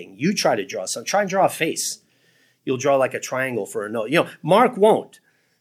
You try to draw some, try and draw a face. You'll draw like a triangle for a nose. You know, Mark won't.